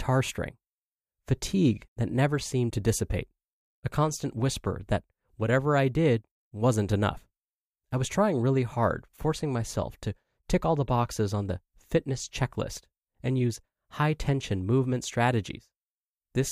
guitar string, fatigue that never seemed to dissipate, a constant whisper that whatever I did wasn't enough. I was trying really hard, forcing myself to tick all the boxes on the fitness checklist and use high tension movement strategies. This